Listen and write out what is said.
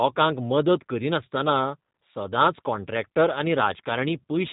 लोकांक मदत करिनासतना सदांच कॉन्ट्रॅक्टर आनी राजकारणी पयशे